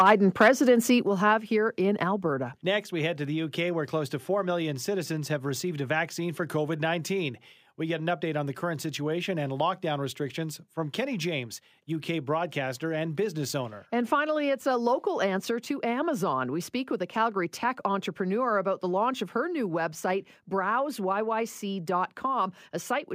Biden presidency will have here in Alberta. Next, we head to the UK, where close to 4 million citizens have received a vaccine for COVID 19. We get an update on the current situation and lockdown restrictions from Kenny James, UK broadcaster and business owner. And finally, it's a local answer to Amazon. We speak with a Calgary tech entrepreneur about the launch of her new website, browseyyc.com, a site